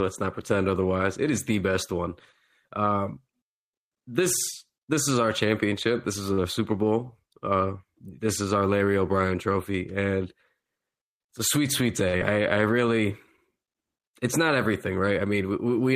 Let's not pretend otherwise. It is the best one. Um, this this is our championship. This is our Super Bowl. Uh, this is our Larry O'Brien Trophy, and it's a sweet, sweet day. I, I really, it's not everything, right? I mean, we, we